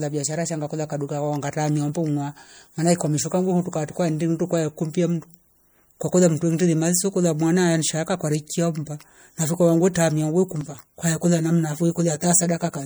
biashara shanga kula kadoka wangatamio mbunga maanae kuami shwae kangu huto katukwae indi mndu kwaya kumbia mndu, kwa kola mndu ndili maiso kola mwana anshaka kwari kiaumba navo kuwangu tamia wekumba kwaya kola namna mnavo ikolia ta sadaka